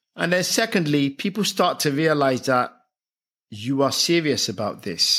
And then, secondly, people start to realize that you are serious about this.